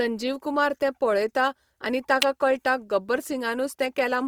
संजीव कुमार ते पळेता आनी ताका कळटा गब्बर सिंगानूच ते केला